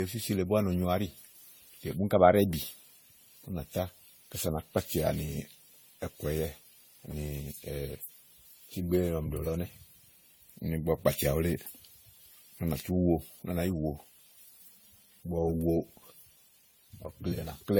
wúsíwúsi le búá no nyoà áɖìtè búni ká bàá ɖɛbì ú nà tá kása à nàá kpatìà nì ɔ̀kɔ̀yɛ nì tíì gbé màa ɔmi ɖò ɛnɛ́ igbɔ ɔwɔ kpátìà wuléè úni à nà tú wo úni à nàá yì wo. ígbɔ ɔwɔ wo, à nà kláà